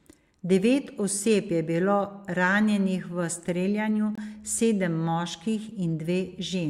Devet oseb je bilo ranjenih v streljanju, sedem moških in dve